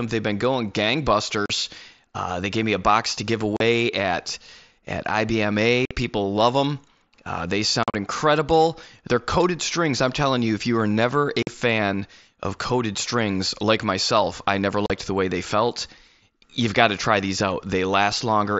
them. They've been going gangbusters. Uh, they gave me a box to give away at at IBMA. People love them. Uh, they sound incredible. They're coated strings. I'm telling you, if you are never a fan of coated strings like myself, I never liked the way they felt. You've got to try these out. They last longer